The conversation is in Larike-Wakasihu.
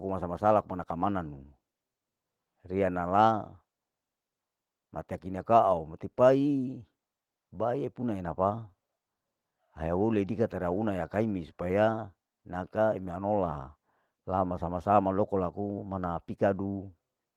loko masa masala pana kamanu, riya nala matekina kaau baipuna enapa, heule dikata ai una ya kaimi supaya naka ina nola, lama sama sama loko laku mana pikadu,